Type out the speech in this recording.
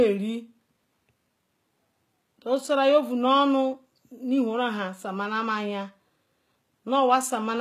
nari ovoi surron nornu nu ela ikwerre samanam